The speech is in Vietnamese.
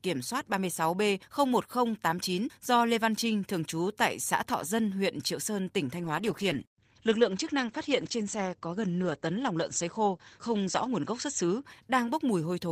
kiểm soát 36B01089 do Lê Văn Trinh thường trú tại xã Thọ Dân, huyện Triệu Sơn, tỉnh Thanh Hóa điều khiển lực lượng chức năng phát hiện trên xe có gần nửa tấn lòng lợn sấy khô, không rõ nguồn gốc xuất xứ, đang bốc mùi hôi